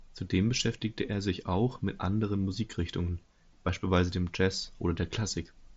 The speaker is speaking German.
Zudem beschäftigte er sich auch mit anderen Musikrichtungen, beispielsweise dem Jazz oder der Klassik.